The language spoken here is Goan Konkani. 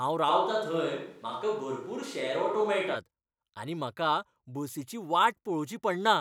हांव रावता थंय म्हाका भरपूर शॅर ऑटो मेळटात आनी म्हाका बसीची वाट पळोवची पडना.